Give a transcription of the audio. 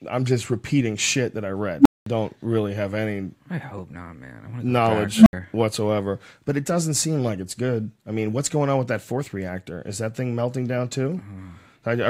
I'm just repeating shit that I read. don't really have any. I hope not, man. I want to knowledge whatsoever. But it doesn't seem like it's good. I mean, what's going on with that fourth reactor? Is that thing melting down too? Uh-huh. I, I